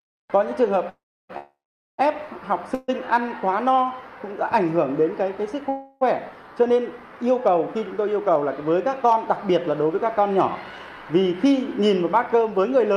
có những trường hợp ép học sinh ăn quá no cũng đã ảnh hưởng đến cái cái sức khỏe cho nên yêu cầu khi chúng tôi yêu cầu là với các con đặc biệt là đối với các con nhỏ vì khi nhìn một bát cơm với người lớn